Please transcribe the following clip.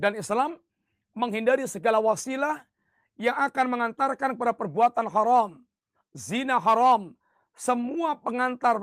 Dan Islam menghindari segala wasilah yang akan mengantarkan pada perbuatan haram, zina haram, semua pengantar